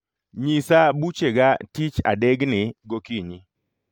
Nyisa buchega tich adegni gokinyi